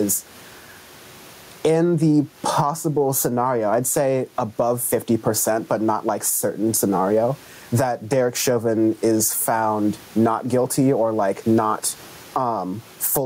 is in the possible scenario, I'd say above 50%, but not like certain scenario, that Derek Chauvin is found not guilty or like not um, fully